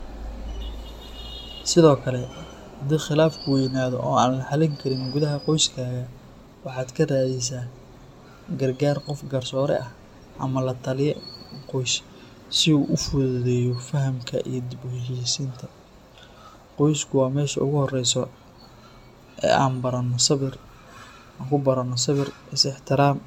Sidoo kale, haddii khilaafku weynaado oo aan la xallin karin gudaha qoyskaga, waxaad ka raadisaa gargaar qof garsoore ah ama la-taliye qoys si uu u fududeeyo fahamka iyo dib u heshiisiinta. Qoysku waa meesha ugu horreysa ee aan ku baranno sabir, is ixtiraam,